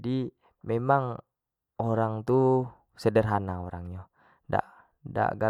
jadi memang orang tu sederhana orang nyo dak, dak